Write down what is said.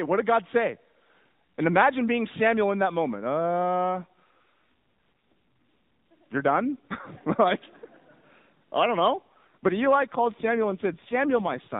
what did God say? And imagine being Samuel in that moment. Uh, you're done? like, I don't know. But Eli called Samuel and said, Samuel, my son.